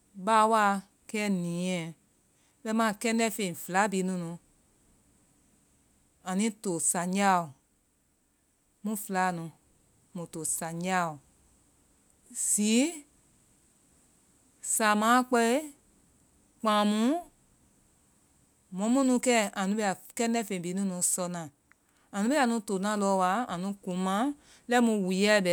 baawaa kɛ niiɛ, bɛimaa kɛndɛ feŋ fɛla bihi nunu. anui to sanjaaɔ mu filaanu. nui to sanjaaɔ. zi saamaa kpɛe kpaŋmu mɔ munu kɛ anu bɛ kɛndɛ feŋ bihi nunu sɔna, anu bee anu tonaa lɔɔ wa anu kunma, lɛi mu wuuyɛ bɛ.